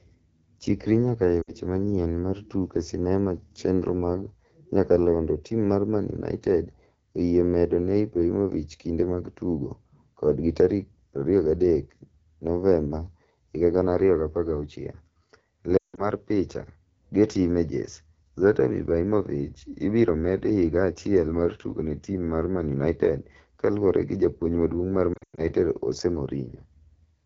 Chikri nyaka e weche manyien mar tuke sinema chenro mag nyakalondo Tim mar Man United oyie medo ne Ibrahimovic kinde mag tugo kodgi tarik 23 Nov 2016. Ler mar picha , Getty Images . Zlatan Ibrahimovic ibiro med higa achiel mar tugo ne tim mar Man United kaluore gi japuonj maduong' mar Man United, Jose Mourinho.